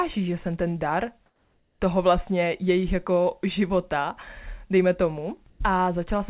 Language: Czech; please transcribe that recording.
že jsem ten dar toho vlastně jejich jako života, dejme tomu. A začala jsem